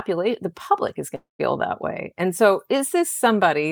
population, the public is going feel that way. And so, is this somebody